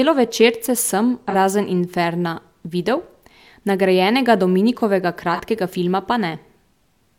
Celovečerce sem, razen Inferna, videl, nagrajenega Dominikovega kratkega filma pa ne.